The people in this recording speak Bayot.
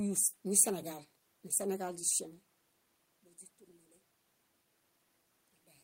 niseneġaa. Niseneġaa źiŝeŋe, dóźiturnele, nimbeilaa.